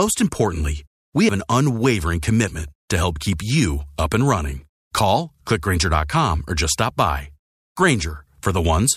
most importantly, we have an unwavering commitment to help keep you up and running. Call, clickgranger.com, or just stop by. Granger, for the ones